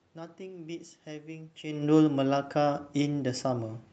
Nothing Beats having Chendol Melaka in The Summer